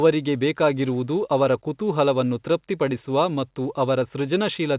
ಅವರಿಗೆ ಬೇಕಾಗಿರುವುದು ಅವರ ಕುತೂಹಲವನ್ನು ತೃಪ್ತಿಪಡಿಸುವ ಮತ್ತು ಅವರ ಸೃಜನಶೀಲತೆಯನ್ನು